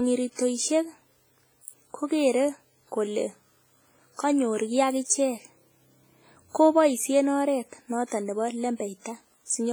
,mang'iritoisiek kokere kole kanyor kii agichek koboisien oret noton nebo lembeita